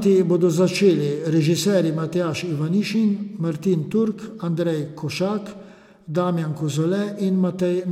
bodo začeli režiserji Matjaž Ivanišin, Martin Turk, Andrej Košak, Damjan Kozole in Matej